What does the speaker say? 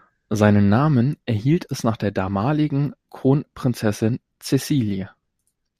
Seinen Namen erhielt es nach der damaligen Kronprinzessin Cecilie.